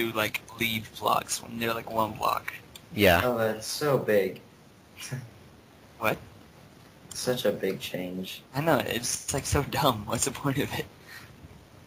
through like leaf blocks when they're like one block. Yeah. Oh, that's so big. what? Such a big change. I know it's like so dumb. What's the point of it?